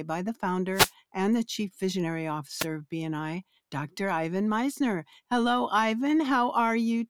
by the founder and the chief visionary officer of BNI, Dr. Ivan Misner. Hello, Ivan. How are you